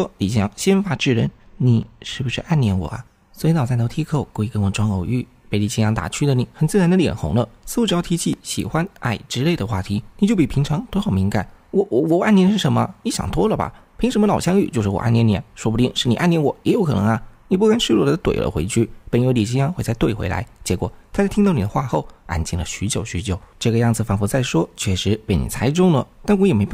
李青阳先发制人，你是不是暗恋我啊？所以老在楼梯口故意跟我装偶遇，被李青阳打趣的你，很自然的脸红了。似乎只要提起喜欢、爱之类的话题，你就比平常都好敏感。我我我暗恋的是什么？你想多了吧？凭什么老相遇就是我暗恋你？说不定是你暗恋我也有可能啊。你不甘示弱的怼了回去。本以为李金阳会再怼回来，结果他在听到你的话后，安静了许久许久，这个样子仿佛在说，确实被你猜中了，但我也没办